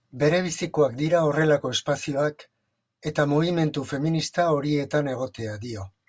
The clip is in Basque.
Berebizikoak dira horrelako espazioak, eta mugimendu feminista horietan egotea, dio.